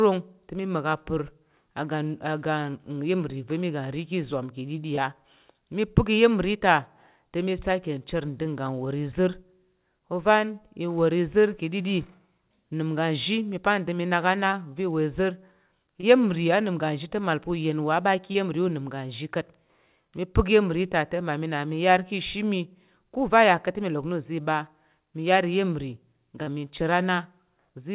te mi ma̱k apər aga aga iya̱m nri va mí ga nri ki izwam ka̱ nɗiɗi á. Mi pək iya̱m nri ta te mi sake ncher ndəng ngga wor izər ovan i wor izər ka̱ ɗiɗi, unəm ga nzhi mi pa ndəng mi nak vi wor izər. Iya̱m nri anəm ga nzhi te màl pa̱ uyen wa a ɓa ka̱ iya̱m nri unəm uga nzhi ka̱t. Mi pək iya̱m nri ta te, mmami na mi yar ki ishi mi ko va̱ yà ka̱t te, mi yar iya̱m nri ga mi cher a na uzi